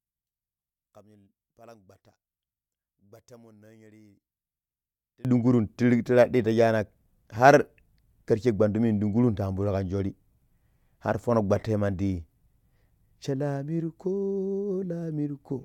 ƙam nin palang gwatta gwattamo na̱nya̱ ti ta ɗunkurun ti raddi tii shaana har karshe gwudumi nɗunƙuru ndaampurun ta amburun ƙan shori har fonoƙƙ gbatati ma di yi cha lamirko lamirko